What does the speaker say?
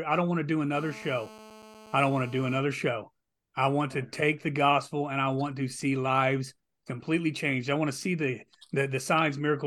I don't want to do another show. I don't want to do another show. I want to take the gospel and I want to see lives completely changed. I want to see the, the, the signs, miracles,